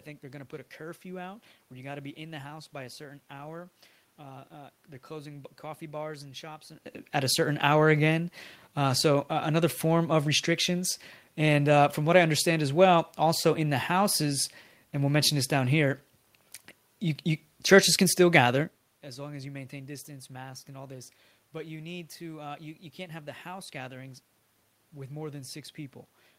think they're going to put a curfew out where you got to be in the house by a certain hour. Uh, uh, they're closing coffee bars and shops uh, at a certain hour again. Uh, so uh, another form of restrictions. And uh, from what I understand as well, also in the houses, and we'll mention this down here, you, you churches can still gather as long as you maintain distance, mask, and all this. But you need to uh, you you can't have the house gatherings with more than six people.